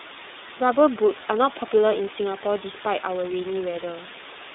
rubber boots are not popular in Singapore despite our rainy weather